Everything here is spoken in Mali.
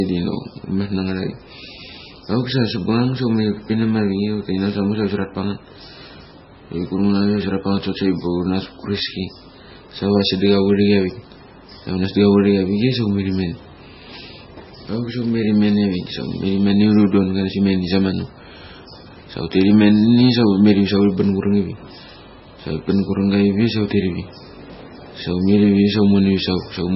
da inok hunasnaget avik. Auk sa sabangang sa hupinam avik inamaksa husanat paranget. Sa husarat paranget sotsa hurut nanget savat ka kureski sa huvasada avurachi. Huvasadik avurachi sa humek imene, auk sa humet imene hudon garais emene samano. Sa hutet emene sa hutet uri huriban kureng ivi, sa hupen kurenga ivi sa hutet ivi. Sa humetivi sa humonivet sa vuk sa humon